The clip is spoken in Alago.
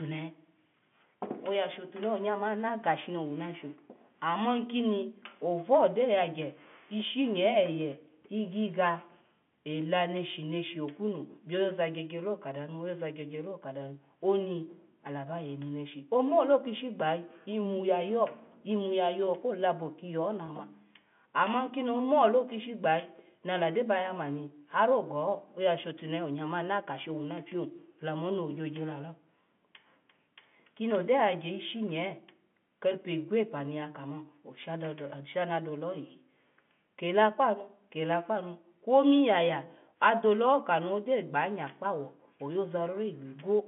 oyasho tunen onye mani naga showu naplo, ama kini ovu gyo yagya ishinye eye egiga ela neshi neshi okunu bioyaza gyo gyolo oyoza gyo gyolo kanu oni ala ba ye neneshi omolo kishi gbaye yi iyimu yayo iyunu yayo ko labo kiye ho na ma, ama ikini omo lo kishi gbayayi nala gyo ba ya mani har ogohuya shotunehe onye ni aga showuna pio la moni wu gyo gyo Lalo ikini ogyo yagya ishiny keripi igwope ni ya ka ma osha na oshana doleho iyi kela kpanu kela kpanu kwomi yaya, adoleho kono gyo gbanya kpawo oyozarora igbigwo